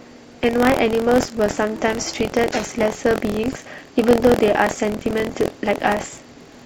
and why animals were sometimes treated as lesser beings even though they are like us